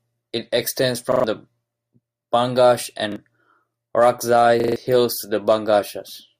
It extends from the Bangash and Orakzai hills to the Bangashs.